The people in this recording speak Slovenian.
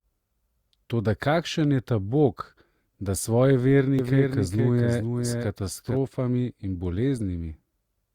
Toda kakšen je ta Bog, da svoje vernike kaznuje s katastrofami in boleznimi?